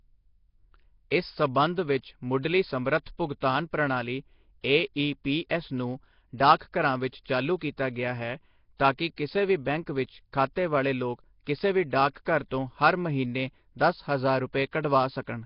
ਇਸ ਸਬੰਧ ਵਿੱਚ ਮੁਢਲੀ ਸਮਰੱਥ ਭੁਗਤਾਨ ਪ੍ਰਣਾਲੀ ਏਈਪੀਐੱਸ ਨੂੰ ਡਾਕਘਰਾਂ ਵਿੱਚ ਚਾਲੂ ਕੀਤਾ ਗਿਆ ਹੈ ਤਾਕਿ ਕਿਸੇ ਵੀ ਬੈਂਕ ਵਿੱਚ ਖਾਤੇ ਵਾਲੇ ਲੋਕ ਕਿਸੇ ਵੀ ਡਾਕਘਰ ਤੋਂ ਹਰ ਮਹੀਨੇ ਦਸ ਹਜ਼ਾਰ ਰੁਪਏ ਕਢਵਾ ਸਕਣ।